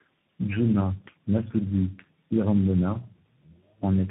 Djuma Masudi Irambona en est